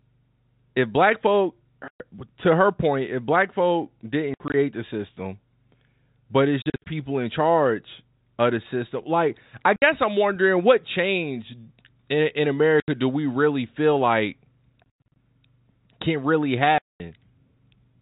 if black folk to her point, if black folk didn't create the system, but it's just people in charge of the system. Like, I guess I'm wondering what changed in, in America do we really feel like can really happen